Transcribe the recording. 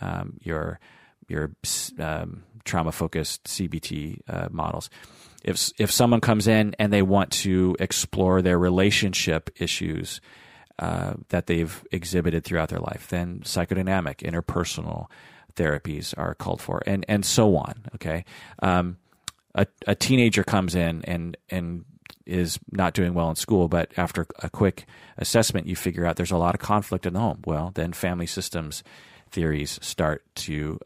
um, your your um, trauma focused CBT uh, models. If if someone comes in and they want to explore their relationship issues uh, that they've exhibited throughout their life, then psychodynamic interpersonal therapies are called for, and and so on. Okay, um, a a teenager comes in and and is not doing well in school, but after a quick assessment, you figure out there's a lot of conflict in the home. Well, then family systems theories start to